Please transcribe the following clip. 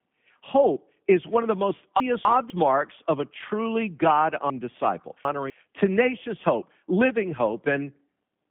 Hope is one of the most obvious marks of a truly God honoring disciple. Tenacious hope, living hope. And